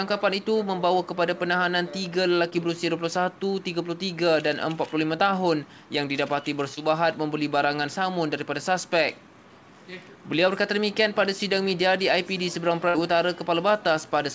tangkapan itu membawa kepada penahanan tiga lelaki berusia 21, 33 dan 45 tahun yang didapati bersubahat membeli barangan samun daripada suspek. Beliau berkata demikian pada sidang media di IPD Seberang Perai Utara Kepala Batas pada